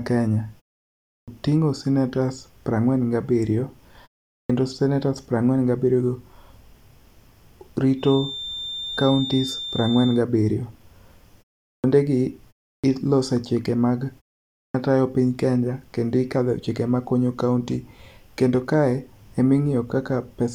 kenya, oting'o senators piero ang'wen gabiriyo, kendo senators piero ang'wen gabiriyo gi rito counties piero ang'wem gabiriyo, kuonde gi ilose chike matayo piny kenya kendo ikadhe chike makonyo county kendo kae ema ingiye kaka pesa